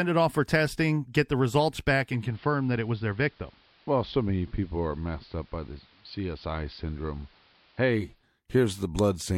it off for testing, get the results back, and confirm that it was their victim. Well, so many people are messed up by this CSI syndrome. Hey, here's the blood